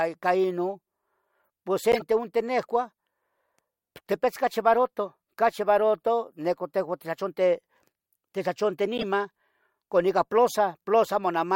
sa ica inun, pos sente unte nehcua, tepetz cachi. barotoh, cachi barotoh neco tehoun tlachonte, titlachonti niman. con ico plosah, plosah